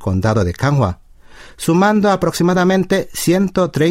condado de Kanghwa, sumando aproximadamente 130